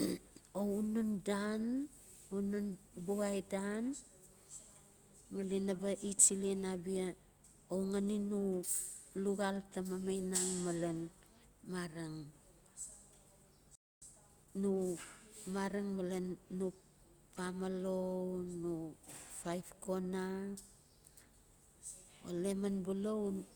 o u nun dan, u nun buxai dan ngali naba ichilen abia, o u ngani no luxal ta mamainang malen mareng no marang malan no pamalo, no paip kona, lemon bula